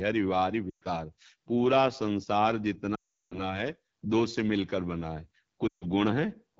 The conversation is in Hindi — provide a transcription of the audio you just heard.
परिहरिवारी विकार पूरा संसार जितना है दो से मिलकर बना है कुछ गुण है